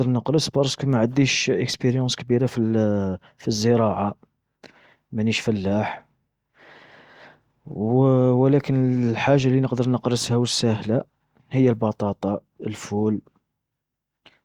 نقرس برسك ما عديش إكسبيريونس كبيرة في في الزراعة. مانيش فلاح، و ولكن الحاجة اللي نقدر نقرسها و الساهلة، هي البطاطا، الفول،